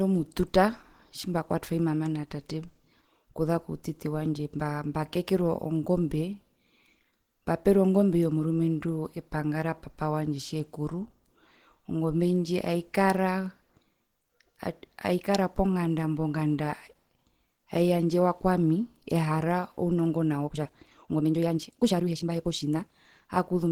omututa tjimbakwatwa i mama na tate okuza koutiti wandje mbaa mbakekerwa ongombe mbaperwe ongombe iyo murumendu epanga ra papa wandje tjeekuru ongombe aikara aikara ponganda nganda aiyandjewa kwami nganda ehara ounongo kutja ongombe ndji oyandje okutja aruhe tjimbahepa otjina aakuzu